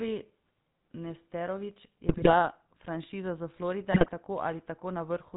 Nesterović, je bila franšiza s Floride tako ali tako na vrhu